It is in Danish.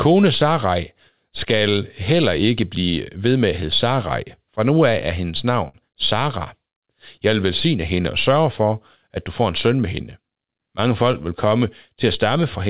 kone Sarai skal heller ikke blive ved med at hedde Sarai. Fra nu af er hendes navn Sara. Jeg vil velsigne hende og sørge for, at du får en søn med hende. Mange folk vil komme til at stamme fra